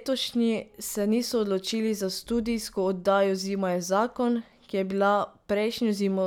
letošnji se niso odločili za studijsko oddajo Zima je zakon, ki je bila prejšnjo zimo